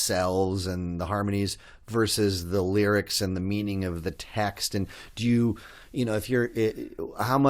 themselves and the harmonies versus the lyrics and the meaning of the text? And do you, you know, if you're, it, how